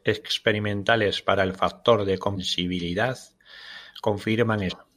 experimentales para el factor de compresibilidad confirman esto.